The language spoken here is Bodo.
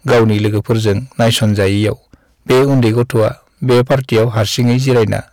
गावनि लोगोफोरजों नायस'नजायैयाव बे उन्दै गथ'आ बे पार्टियाव हारसिङै जिरायना